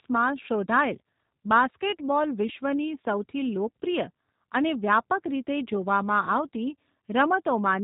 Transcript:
સ્ટેટ્સમાં શોધાયેલ, બાસ્કેટબોલ વિશ્વની સૌથી લોકપ્રિય અને વ્યાપક રીતે જોવામાં આવતી રમતોમાંની